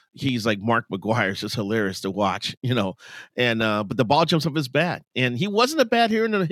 he's like Mark McGwire. It's just hilarious to watch, you know. And uh, but the ball jumps up his bat, and he wasn't a bad hitter in the